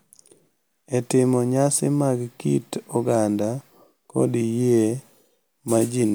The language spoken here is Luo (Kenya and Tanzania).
e timo nyasi mag kit oganda kod yie ma ji